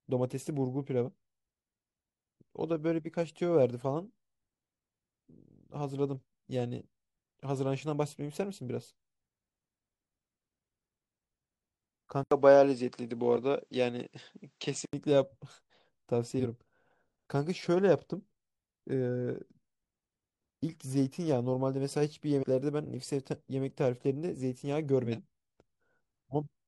Domatesli burgu pilavı. O da böyle birkaç tüyo verdi falan. Hazırladım. Yani hazırlanışından bahsetmemi ister misin biraz? Kanka bayağı lezzetliydi bu arada. Yani kesinlikle yap tavsiye ediyorum. Kanka şöyle yaptım. Ee, ilk zeytinyağı normalde mesela hiçbir yemeklerde ben nefis yemek tariflerinde zeytinyağı görmedim. Ama